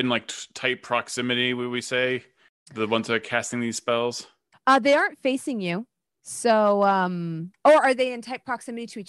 in like tight proximity? Would we say the ones that are casting these spells? Uh, they aren't facing you. So, um, or are they in tight proximity to each